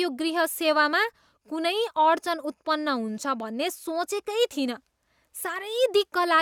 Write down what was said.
यो गृह सेवामा कुनै अड्चन उत्पन्न हुन्छ भन्ने सोचेकै थिइनँ। साह्रै दिक्क